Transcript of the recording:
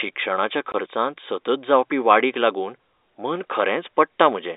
शिक्षणाच्या खर्चांत सतत जावपी वाडीक लागून मन खरेंच पडटा म्हजें.